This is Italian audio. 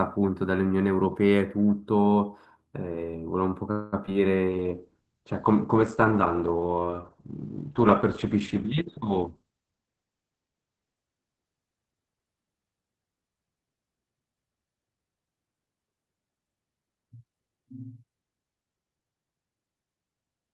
appunto dall'Unione Europea e tutto, eh, volevo un po' capire, cioè, com- come sta andando? Tu la percepisci bene o...